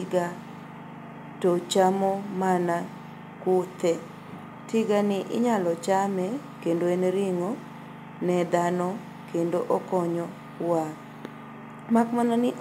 tiga tochamo mana kuthe. Tigani inyalochame kendo en ring'o ne dhano kendo okonyo wa makmanani